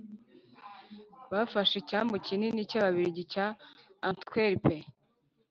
bafashe icyambu kinini cy'ababiligi cya antwerp.